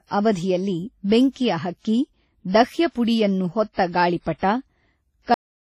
ಅವಧಿಯಲ್ಲಿ ಬೆಂಕಿಯ ಹಕ್ಕಿ, ದಹ್ಯ ಪುಡಿಯನ್ನು ಹೊತ್ತ ಗಾಳಿಪಟ, ಕರಗುತಂತಿ